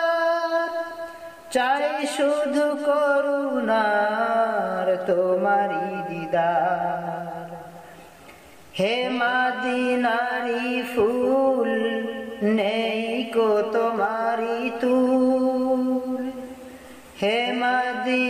চাই শুধু করুণার তোমার দিদার হে মাদিনারি ফুল নেই কো তোমারি তুই হে